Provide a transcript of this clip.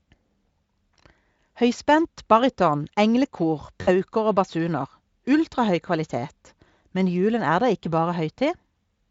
Høyspent, baryton, englekor, pauker og basuner, ultrahøy kvalitet, men julen er da ikke bare høytid?